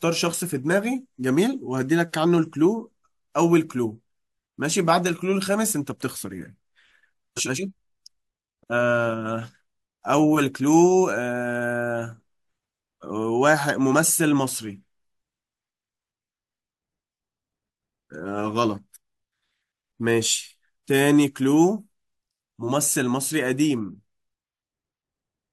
شخص في دماغي جميل وهدي لك عنه الكلو اول كلو ماشي بعد الكلو الخامس انت بتخسر يعني ماشي آه اول كلو آه واحد ممثل مصري آه غلط ماشي تاني كلو ممثل مصري قديم